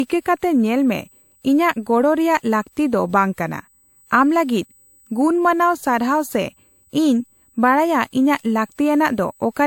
ᱨᱤᱠᱟᱹ ᱠᱟᱛᱮ ᱧᱮᱞ ᱢᱮ ᱤᱧᱟᱜ ᱜᱚᱲᱚ ᱨᱮᱭᱟᱜ ᱞᱟᱹᱠᱛᱤ ᱫᱚ ᱵᱟᱝ ᱠᱟᱱᱟ, ᱟᱢ ᱞᱟᱹᱜᱤᱫ ᱜᱩᱱ ᱢᱟᱱᱟᱣ ᱥᱟᱨᱦᱟᱣ ᱥᱮ 'ᱤᱧ ᱵᱟᱰᱟᱭᱟ ᱤᱧᱟᱜ ᱞᱟᱠᱛᱤᱭᱟᱱᱟᱜ ᱫᱚ ᱚᱠᱟ